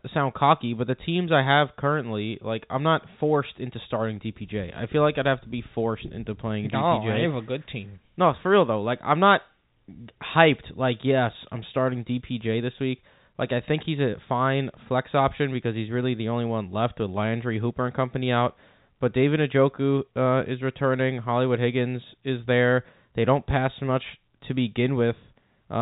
to sound cocky, but the teams I have currently, like I'm not forced into starting DPJ. I feel like I'd have to be forced into playing no, DPJ. I have a good team. No, for real though. Like I'm not hyped. Like yes, I'm starting DPJ this week. Like I think he's a fine flex option because he's really the only one left with Landry, Hooper, and company out. But David Njoku uh, is returning. Hollywood Higgins is there. They don't pass much to begin with.